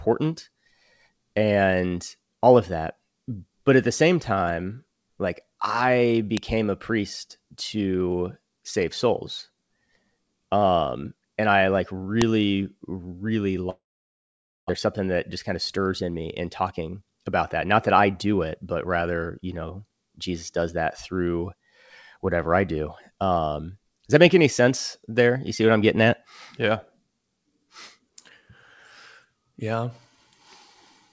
important and all of that. But at the same time, like I became a priest to save souls. Um, and I like really, really like There's something that just kind of stirs in me in talking about that. Not that I do it, but rather, you know, Jesus does that through whatever I do. Um, does that make any sense there? You see what I'm getting at? Yeah. Yeah.